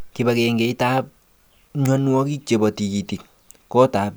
Kipagenge it ab mnyonwokik chebo tikitik. kot ab